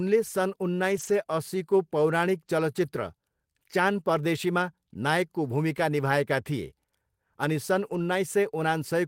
उनले सन् उन्नाइस सय अस्सीको पौराणिक चलचित्र चान परदेशीमा नायकको भूमिका निभाएका थिए अनि सन् उन्नाइस सय उनान्सयको